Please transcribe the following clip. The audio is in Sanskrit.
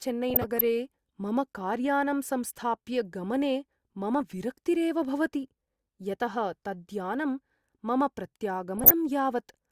उत्तरचेन्नैनगरे मम कार्यानम् संस्थाप्य गमने मम विरक्तिरेव भवति, यतः तद्यानं मम प्रत्यागमनं यावत्